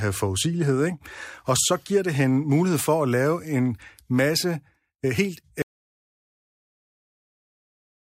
have forudsigelighed. Ikke? Og så giver det hende mulighed for at lave en masse øh, helt